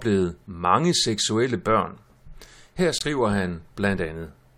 oplevet mange seksuelle børn. Her skriver han blandt andet,